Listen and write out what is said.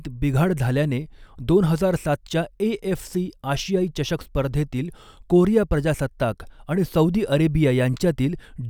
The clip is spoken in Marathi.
बिघाड झाल्याने, दोन हजार सातच्या एएफसी आशियाई चषक स्पर्धेतील कोरिया प्रजासत्ताक आणि सौदी अरेबिया यांच्यातील